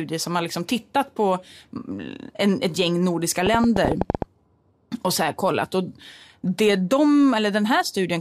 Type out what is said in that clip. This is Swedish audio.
som har liksom tittat på en, ett gäng nordiska länder och så här kollat. Och det de, eller den här studien